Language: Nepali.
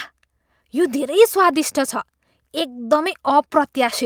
यो धेरै स्वादिष्ट छ, एकदमै अप्रत्याशित।